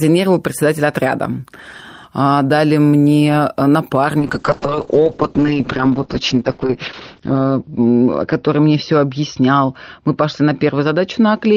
координировал председатель отряда а, дали мне э, напарника, который опытный, прям вот очень такой, э, который мне все объяснял. Мы пошли на первую задачу на